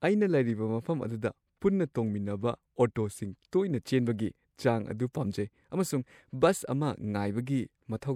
ꯑꯩꯅ ꯂꯩꯔꯤꯕ ꯃꯐꯝ ꯑꯗꯨꯗ ꯄꯨꯟꯅ ꯇꯣꯡꯃꯤꯟꯅꯕ ꯑꯣꯇꯣꯁꯤꯡ ꯇꯣꯏꯅ ꯆꯦꯟꯕꯒꯤ ꯆꯥꯡ ꯑꯗꯨ ꯄꯥꯝꯖꯩ ꯑꯃꯁꯨꯡ ꯕꯁ ꯑꯃ ꯉꯥꯏꯕꯒꯤ ꯃꯊꯧ